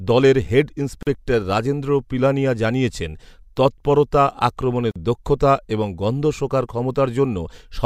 দলের head inspector Rajendra Pilania জানিয়েছেন, ‘তৎপরতা, আক্রমণের দক্ষতা এবং গন্ধ শোঁকার ক্ষমতার জন্য